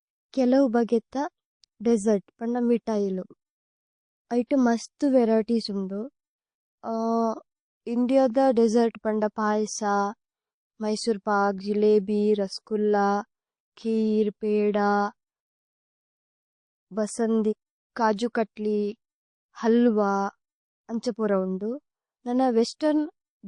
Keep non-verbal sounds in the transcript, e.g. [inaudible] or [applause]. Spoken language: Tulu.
കേലൌബഗേഥ ദേസേര്ത് പന്ദമിത്തയിലു ഐതു മസ്തു। വരിഏതിഏസ് ഉന്ദു [hesitation] ഇന്ദിഅദ ദേസേര്ത്। പന്ദപയസ, മ്യ്സോരേ പക്, ജിലേബി, രസകുല്ല। ഖീര്, പേദ, ബസന്ദി, കജു കത്ലി, ഹല്വ। അന്ഛ പുര ഉന്ദു നന്ന വേസ്തേര്ന്